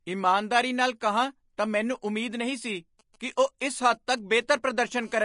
ਇਮਾਨਦਾਰੀ ਨਾਲ ਕਹਾਂ ਤਾਂ ਮੈਨੂੰ ਉਮੀਦ ਨਹੀਂ ਸੀ ਕਿ ਉਹ ਇਸ ਹੱਦ ਤੱਕ ਬਿਹਤਰ ਪ੍ਰਦਰਸ਼ਨ